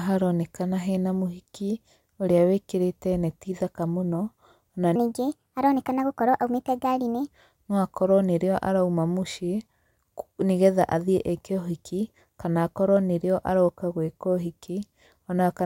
haronekana hena mũhiki, ũrĩa wĩkĩrĩte neti thaka mũno, na ningĩ, aronekana gũkorwo aumĩte ngari-inĩ, no akorwo nĩrĩo arauma mũciĩ nĩ getha athiĩ eke ũhiki, kana akorwo nĩrĩo aroka gwĩka ũhiki ona kana